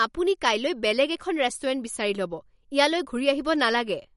আপুনি কাইলৈ বেলেগ এখন ৰেষ্টুৰেণ্ট বিচাৰি ল'ব। ইয়ালৈ ঘূৰি অহিব নালাগে